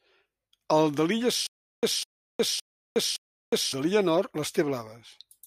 El de l'illa de l'illa Nord les té blaves.